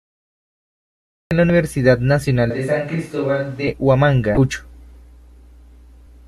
en La Universidad Nacional de San Cristóbal de Huamanga, Ayacucho.